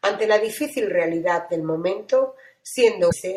Ante la difícil realidad del momento, siendo deseo